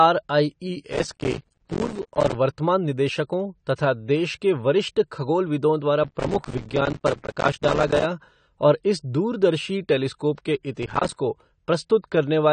ARIES के पूर्व और वर्तमान निदेशकों तथा देश के वरिष्ठ खगोलविदों द्वारा प्रमुख विज्ञान पर प्रकाश डाला गया और इस दूरदर्शी टेलिस्कोप के इतिहास को प्रस्तुत करने